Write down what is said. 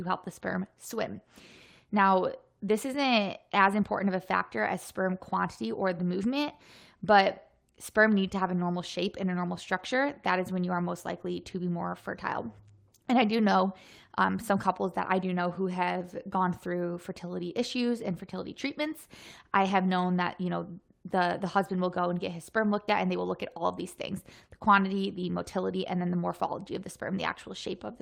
help the sperm swim. Now, this isn't as important of a factor as sperm quantity or the movement, but sperm need to have a normal shape and a normal structure, that is when you are most likely to be more fertile. And I do know um, some couples that I do know who have gone through fertility issues and fertility treatments. I have known that, you know, the the husband will go and get his sperm looked at and they will look at all of these things the quantity the motility and then the morphology of the sperm the actual shape of the